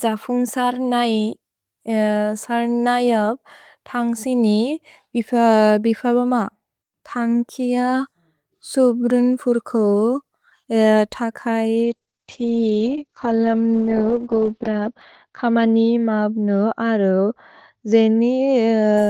जफुन् सर्नयप् थन्ग् सिनि बिफबम। थन्ग् किअ सुब्रुन् फुर्कु तकय् ति कलम्नु गोब्रब् खमनि मब्नु अरो। जेनि